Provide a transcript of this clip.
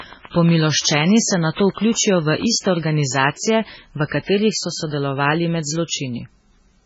Pomiloščeni se nato vključijo v iste organizacije, v katerih so sodelovali med zločini.